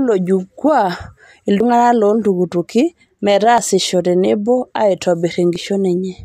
ilo jukwaa ltung'ana loo ltukutuki meetasisho tenebo aitobirr enkishon enye